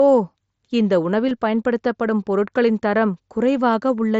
ஓ, இந்த உணவில் பயன்படுத்தப்படும் பொருட்களின் தரம் குறைவாக உள்ளது.